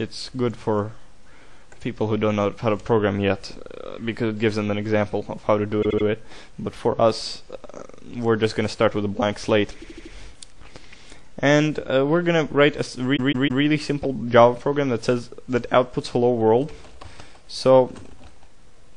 it's good for people who don't know how to program yet uh, because it gives them an example of how to do it but for us uh, we're just gonna start with a blank slate and uh, we're gonna write a really simple Java program that says that outputs hello world so